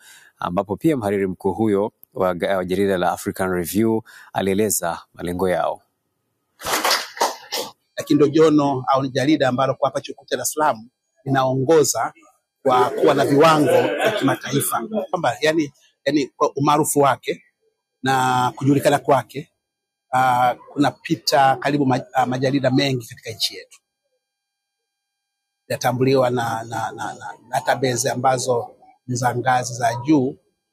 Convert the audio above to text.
ambapo pia mhariri mkuu huyo wa jarida la African Review alieleza malengo yao. ndio Jono au ni jarida ambalo kwa hapa chuo kikuu cha Dar es Salaam linaongoza kwa kuwa na viwango vya kimataifa kwamba yani, yani kwa umaarufu wake na kujulikana kwake uh, kunapita karibu maj, uh, ah, majarida mengi katika nchi yetu yatambuliwa na, na, na, na database ambazo ni za ngazi za juu